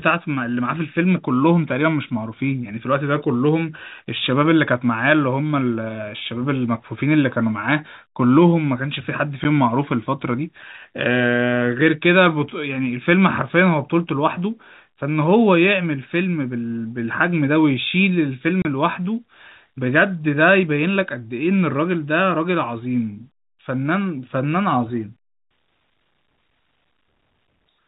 بتاعته مع- اللي معاه في الفيلم كلهم تقريبا مش معروفين يعني في الوقت ده كلهم الشباب اللي كانت معاه اللي هم ال- الشباب المكفوفين اللي كانوا معاه كلهم ما كانش في حد فيهم معروف الفترة دي آه غير كده البطو- يعني الفيلم حرفيا هو بطولته لوحده فان هو يعمل فيلم بال... بالحجم ده ويشيل الفيلم لوحده بجد ده يبين لك قد ايه ان الراجل ده راجل عظيم فنان فنان عظيم